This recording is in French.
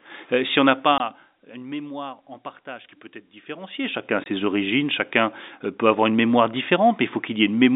Euh, si on n'a pas une mémoire en partage qui peut être différenciée, chacun a ses origines, chacun euh, peut avoir une mémoire différente, mais il faut qu'il y ait une